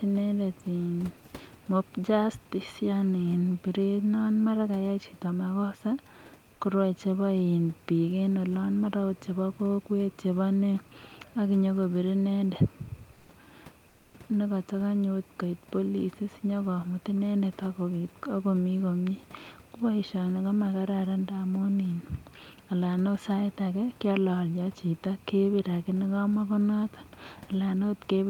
inendet audio yani kakiachi biret uya kayai makosa . korwai bik che ba ola. mara ko bik che ba kokwet ak nyo kobir inendet ne katakanye koit police nyo komut inendet . ko boishioni komakararan amu sait mara kealalya chito mara kamakoinendet anan kepir